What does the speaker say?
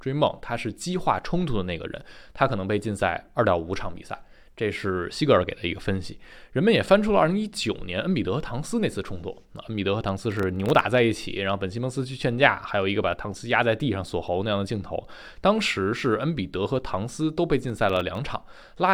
追梦，他是激化冲突的那个人，他可能被禁赛二点五场比赛。这是西格尔给的一个分析，人们也翻出了2019年恩比德和唐斯那次冲突。那恩比德和唐斯是扭打在一起，然后本西蒙斯去劝架，还有一个把唐斯压在地上锁喉那样的镜头。当时是恩比德和唐斯都被禁赛了两场，拉